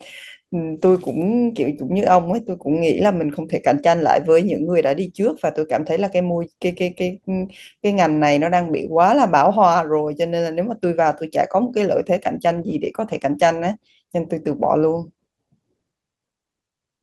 ừ, tôi cũng kiểu cũng như ông ấy tôi cũng nghĩ là mình không thể cạnh tranh lại với những người đã đi trước và tôi cảm thấy là cái môi cái cái cái ừ, cái ngành này nó đang bị quá là bão hòa rồi cho nên là nếu mà tôi vào tôi chả có một cái lợi thế cạnh tranh gì để có thể cạnh tranh á nên tôi từ bỏ luôn